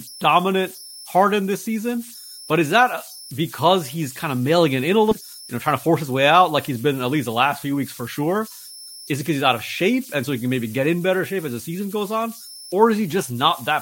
dominant Harden this season. But is that uh, because he's kind of mailing it in a little you know, trying to force his way out, like he's been at least the last few weeks for sure? Is it because he's out of shape and so he can maybe get in better shape as the season goes on? or is he just not that